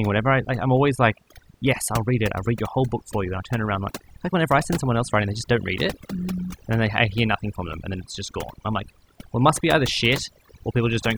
whenever I like, I'm always like, yes, I'll read it. I'll read your whole book for you. And I turn around like, I like whenever I send someone else writing, they just don't read it, mm. and then they, I hear nothing from them, and then it's just gone. I'm like, well, it must be either shit or people just don't